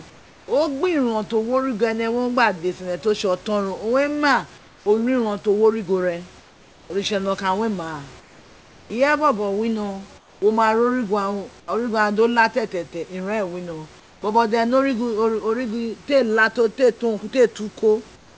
ene o gna iron to wi origho ene we gba disen en to tse oton ro owun re ma olu iron ti o wi origho re oritse bikan re ma ireye bobi wino wo ma ni origho aghan origha dola tetetetete ifon ee wino bobo de ne origho te la te to uko